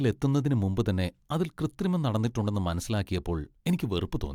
എത്തുന്നതിന് മുമ്പ് തന്നെ അതിൽ കൃത്രിമം നടന്നിട്ടുണ്ടെന്ന് മനസ്സിലാക്കിയപ്പോൾ എനിക്ക് വെറുപ്പ് തോന്നി.